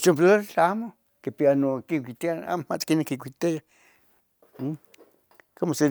oxonpilelohtli amo quipia nun. quincuitia, amo inmati que quicuitia. mm, como se